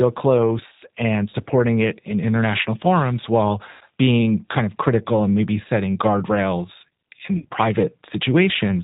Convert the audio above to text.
close and supporting it in international forums while being kind of critical and maybe setting guardrails in private situations,